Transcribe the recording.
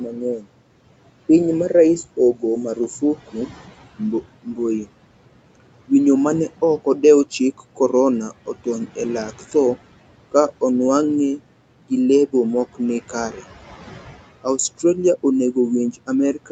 mang'eny. piny ma rais ogo marufuku mbui. Winyo mane ok odewo chik korona otony e lak tho ka onwang'e gi lebo maokni kare. Australia onego winj Amerka